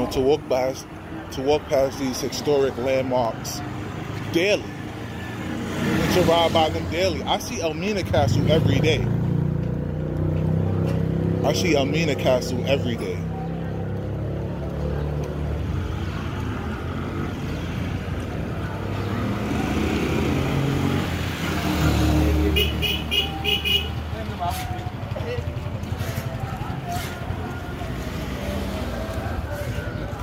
to walk by to walk past these historic landmarks daily ride by them daily. I see Elmina Castle every day. I see Elmina Castle every day.